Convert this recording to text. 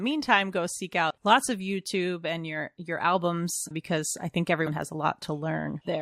meantime go seek out lots of YouTube and your your albums because I think everyone has a lot to learn